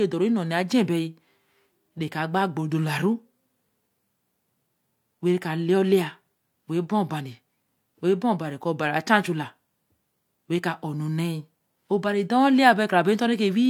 doru emo ne a cha ba, re loca gba gbodo ra ru, wen re ka leya oleya wan baaõ ba bari ko obari a cha chu-la wen konu ne ye, obari dag̃oleya be so kare be tor reke wei